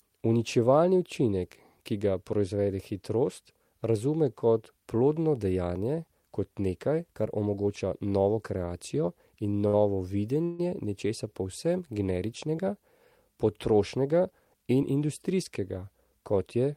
Uničevalni učinek, ki ga proizvede hitrost, razume kot plodno dejanje, kot nekaj, kar omogoča novo kreacijo in novo videnje nečesa povsem generičnega, potrošnega in industrijskega, kot je